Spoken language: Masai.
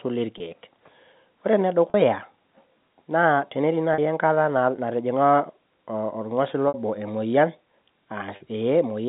esuli ilkeek, ore ene dukuya naa teneti enkata natijing'a naaji olng'osila obo emoyian